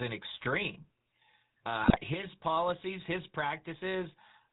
an extreme. Uh, his policies, his practices,